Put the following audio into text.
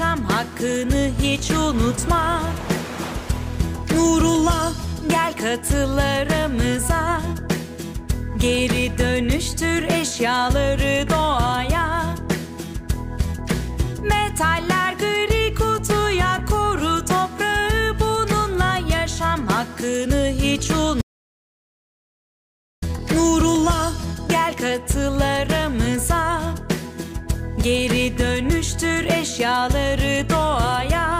hakkını hiç unutma Nurullah gel katılarımıza, Geri dönüştür eşyaları doğaya Metaller gri kutuya koru toprağı Bununla yaşam hakkını hiç unutma Nurullah katılarımıza Geri dönüştür eşyaları doğaya